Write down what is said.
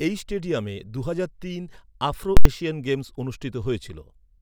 এই স্টেডিয়ামে দুহাজার তিন আফ্রো এশিয়ান গেমস অনুষ্ঠিত হয়েছিল।